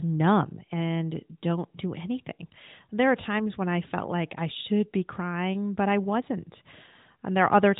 numb and don't do anything. There are times when I felt like I should be crying, but I wasn't. And there are other